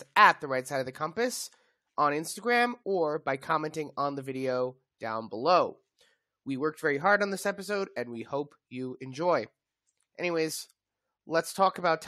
at the right side of the compass on Instagram or by commenting on the video down below. We worked very hard on this episode and we hope you enjoy. Anyways, let's talk about